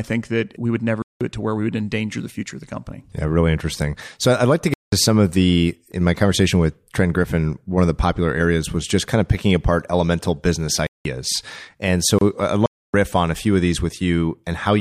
think that we would never it to where we would endanger the future of the company. Yeah, really interesting. So I'd like to get some of the, in my conversation with Trent Griffin, one of the popular areas was just kind of picking apart elemental business ideas. And so uh, I'd love riff on a few of these with you and how